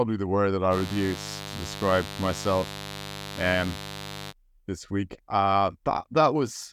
probably the word that I would use to describe myself. Um, this week. Uh, that that was